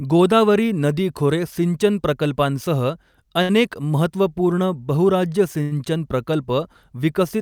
गोदावरी नदी खोरे सिंचन प्रकल्पांसह अनेक महत्त्वपूर्ण बहुराज्य सिंचन प्रकल्प विकसित